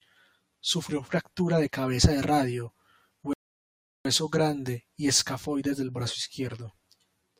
Sufrió fractura de cabeza de radio, hueso grande y escafoides del brazo izquierdo.